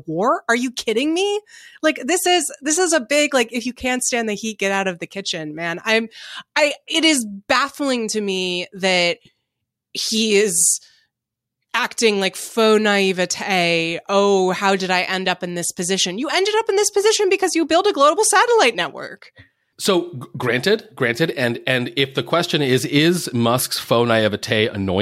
war? Are you kidding me? Like this is, this is a big, like, if you can't stand the heat, get out of the kitchen, man. I'm, I, it is baffling to me that he is, acting like faux naivete. Oh, how did I end up in this position? You ended up in this position because you built a global satellite network. So g- granted, granted, and and if the question is is Musk's faux naivete annoying,